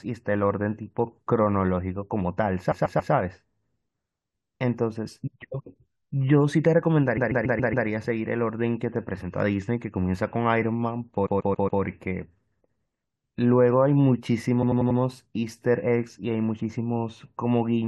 y está el orden tipo cronológico como tal, ¿sabes? Entonces, yo, yo sí te recomendaría seguir el orden que te presenta Disney, que comienza con Iron Man, porque luego hay muchísimos Easter eggs y hay muchísimos como